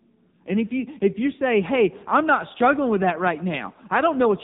And if you, if you say, hey, I'm not struggling with that right now, I don't know what